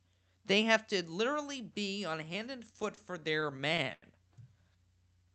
They have to literally be on hand and foot for their man.